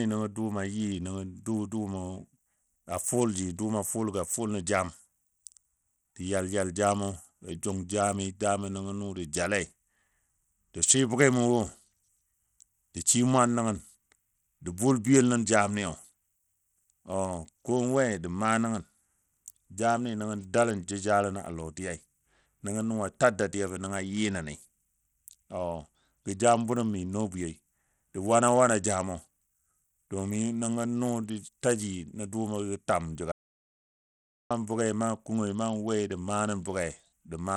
nəngɔ dʊʊmɔ yɨ nəngɔ dʊʊ dʊʊmɔ a fʊlji dʊʊmɔ ful ga fʊl nən jam, da yal yal jamɔ, da jʊng jami nəngɔ nʊ jə jalei, jə swɨ bʊgemɔ wo, jə shi mwan nəngən, də bʊl biyel nnən jaminiyo o ko nnwe jə maa nəngən, jamni nəngɔ daləng jəjalən a lɔdiyai. Nəngɔ nʊ a ta dadiyabɔ nəngɔ a yɨ. nəni o gə jam bunən mi nɔbwiyoi. Ja wana wana jamɔ domin nəngo nʊ taji nən dʊʊ gə tam jigale Nan bʊge, nan kungoi nan wei jə maa nən bʊge jə maa